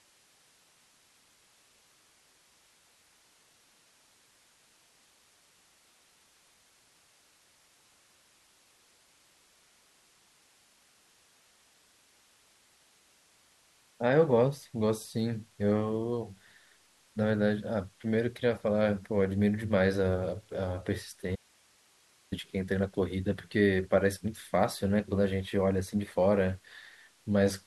Ah, eu gosto, gosto sim. Eu, na verdade, ah, primeiro eu queria falar, pô, admiro demais a, a persistência de quem treina corrida, porque parece muito fácil, né, quando a gente olha assim de fora, mas